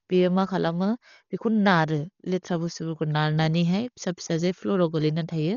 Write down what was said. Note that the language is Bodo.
बिअ म खलम्नेइ, बिको नर्, लेत्र बुस्तपुर् को नर् ननि है, सब्से त्सेइये, फ्लोरोगोलिन त्सेइये,